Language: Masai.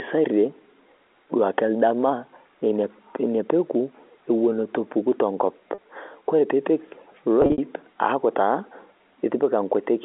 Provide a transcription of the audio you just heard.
pemeiserrie inapeku ituepuki tenkop ore pipik loip aaku itipika nkuti